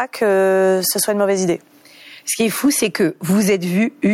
que ce soit une mauvaise idée. Ce qui est fou, c'est que vous êtes vue